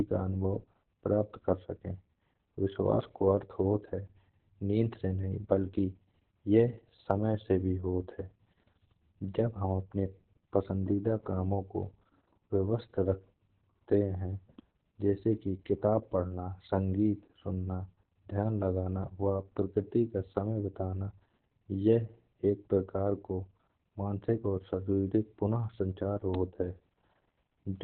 का अनुभव प्राप्त कर सके विश्वास को अर्थ होत है। निद्रा से नहीं बल्कि यह समय से भी होत है जब हम अपने पसंदीदा कामों को व्यवस्थित रखते हैं। जैसे ही किताब पढ़ना संगीत सुनना ध्यान लगाना वह प्रकृति का समय बिताना यह एक प्रकार को मानसिक और शारीरिक पुनः संचार होत है।